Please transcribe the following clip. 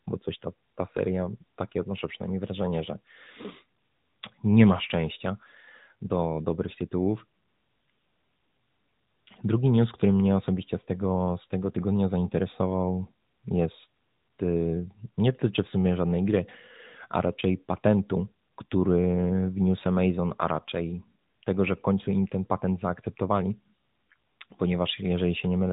bo coś ta, ta seria, takie odnoszę przynajmniej wrażenie, że nie ma szczęścia do dobrych tytułów. Drugi news, który mnie osobiście z tego, z tego tygodnia zainteresował, jest y, nie dotyczy w sumie żadnej gry, a raczej patentu który wniósł Amazon, a raczej tego, że w końcu im ten patent zaakceptowali, ponieważ jeżeli się nie mylę,